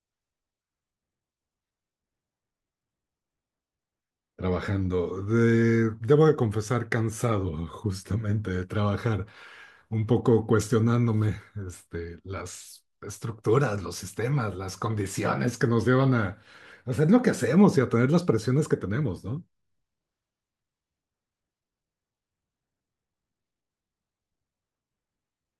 Trabajando. De- debo de confesar cansado justamente de trabajar, un poco cuestionándome este, las estructuras, los sistemas, las condiciones que nos llevan a hacer lo que hacemos y a tener las presiones que tenemos, ¿no?